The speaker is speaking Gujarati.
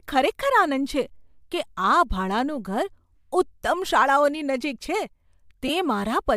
ખરેખર આનંદ છે કે આ ભાડાનું ઘર ઉત્તમ શાળાઓની નજીક છે. તે મારા